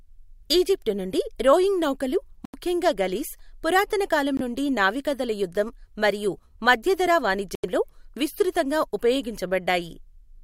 Egypt నుండి, rowing నౌకలు, ముఖ్యంగా గలీస్, పురాతన కాలం నుండి నావికాదళ యుద్ధం మరియు మధ్యధరా వాణిజ్యంలో విస్తృతంగా ఉపయోగించబడ్డాయి.